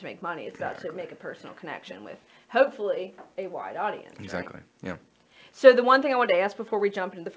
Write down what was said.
to make money. It's exactly. about to make a personal connection with, hopefully, a wide audience. Exactly. Right? Yeah. So the one thing I wanted to ask before we jump into the